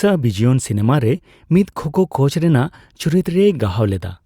ᱵᱤᱡᱚᱭᱚᱱ cinema ᱨᱮ ᱢᱤᱫ ᱠᱷᱳ ᱠᱷᱳ ᱠᱳᱪ ᱨᱮᱱᱟᱜ ᱪᱩᱨᱤᱛᱨᱮᱭ ᱜᱟᱦᱟᱣ ᱞᱮᱫᱟ ᱾